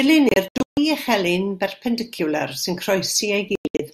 Dylunnir dwy echelin berpendicwlar sy'n croesi ei gilydd